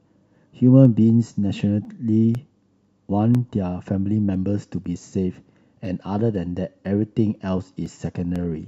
human beings naturally want their family members to be safe and other than that everything else is secondary